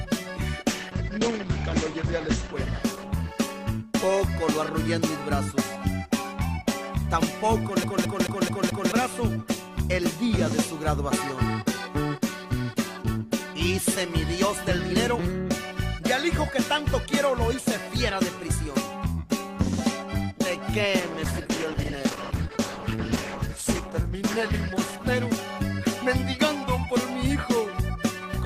Nunca lo llevé a la escuela. Poco lo arrullé en mis brazos. Tampoco le abrazo el día de su graduación. Hice mi Dios del dinero y al hijo que tanto quiero lo hice fiera de prisión. ¿De qué me sirvió el dinero? en el mendigando por mi hijo